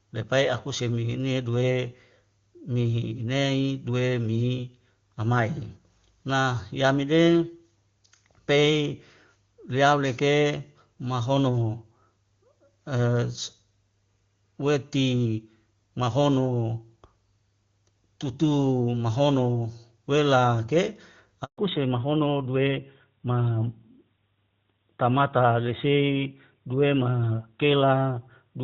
lepai aku de mehene du e nai dua mihi amai ngah yamin zein pei leau leke `mahono ho e weti mahono tutu mahono wela ke aku se ma hono due ma kabamata lesei due mahala kella